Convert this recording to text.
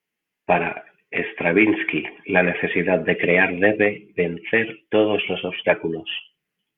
Para Stravinsky la necesidad de crear debe vencer todos los obstáculos.